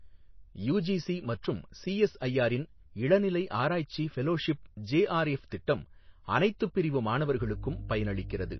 UGC மற்றும் CSIR ன் இளநிலை ஆராய்ச்சி ஃபெலோஷிப் ஜேஆர்எஃப் திட்டம் அனைத்துப் பிரிவு மாணவர்களுக்கும் பயனளிக்கிறது.